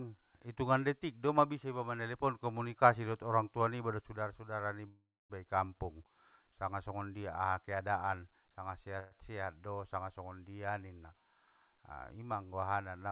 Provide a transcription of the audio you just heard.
hitungan detik do mang bisa iba manalepon komunikasi dot orang tua niba dot sudara sudara niba i kampung, sanga songondia aha keadaan sanga siehat siehat do sanga songondia ninna, a ima anggo ahana na